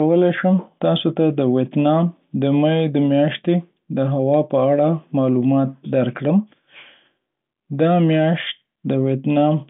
کولی شم تاسو ته د ویتنام د می میاشتې د هوا په اړه معلومات درکړم. دا میاشت د ویتنام